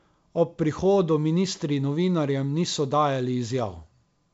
Ob prihodu ministri novinarjem niso dajali izjav.